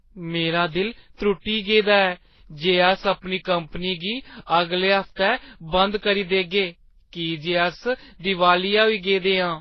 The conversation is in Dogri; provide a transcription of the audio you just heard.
मेरा दिल त्रुट्टी गेदा ऐ जे अस अपनी कंपनी गी अगले हफ्तै बंद करी देगे की जे अस दिवालिया होई गेदे आं।